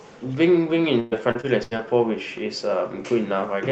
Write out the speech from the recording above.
bring bring in a country like Singapore which is um good enough I